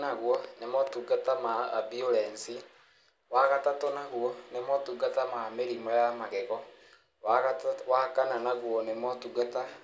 naguo nĩ motungata ma amburensi, wagatatũ naguo nĩ motungata ma mĩrimũ ya magego, waga wakana naguo nĩ motungata